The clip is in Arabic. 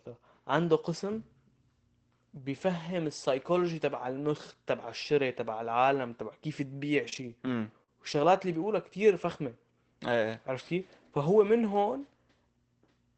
تبعه عنده قسم بفهم السايكولوجي تبع المخ تبع الشري تبع العالم تبع كيف تبيع شيء والشغلات اللي بيقولها كتير فخمه ايه, إيه. عرفت كيف؟ فهو من هون